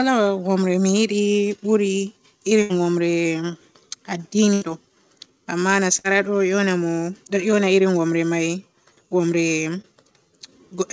Kala wumre mi yiɗi buri irin wumre addini ɗo amma nasara ɗo yoona mo ɗo yoona irin wumre me wumre